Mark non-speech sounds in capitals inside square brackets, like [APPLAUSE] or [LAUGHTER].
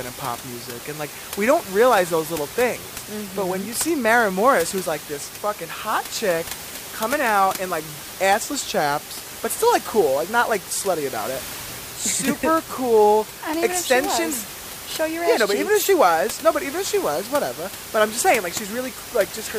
in pop music. And like, we don't realize those little things. Mm-hmm. But when mm-hmm. you see Maren Morris, who's like this fucking hot chick coming out in like assless chaps, but still like cool, like not like slutty about it. [LAUGHS] Super cool. extensions Show your ass. Yeah, no, but even if she was, no, but even if she was, whatever. But I'm just saying, like, she's really like just her